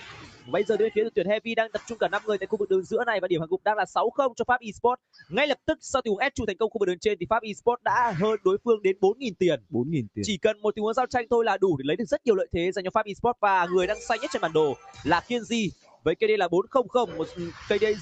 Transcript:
Và bây giờ đến phía tuyển Heavy đang tập trung cả năm người tại khu vực đường giữa này và điểm hàng gục đang là 6-0 cho Pháp Esports. Ngay lập tức sau tình huống s trụ thành công khu vực đường trên thì Pháp Esports đã hơn đối phương đến 4.000 tiền. 4.000 tiền. Chỉ cần một tình huống giao tranh thôi là đủ để lấy được rất nhiều lợi thế dành cho Pháp Esports và người đang xanh nhất trên bản đồ là Kienji với KD là 400 một KD